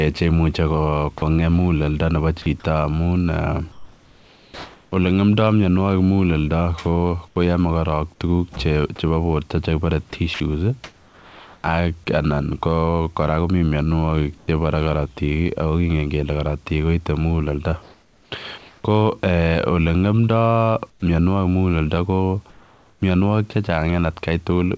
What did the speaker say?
cheimuche kongem muguleldo nebo chitoo amuun ole ngemndai mianwagik muguleldo ko koyame korong tuguuk chebo borto chekibare [tissues] ii ak anan ko kora komii mianwagik chebo karotik ako kingen kele karotiik koite muguleldo ko eeh ole ngemndai mianwagik muguleldo mianwagik en at Kai tugul